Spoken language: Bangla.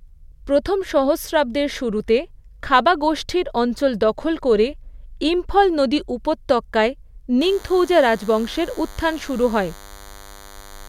প্রথম সহস্রাব্দের শুরুতে, খাবা গোষ্ঠীর অঞ্চল দখল করে ইম্ফল নদী উপত্যকায় নিংথৌজা রাজবংশের উত্থান শুরু হয়।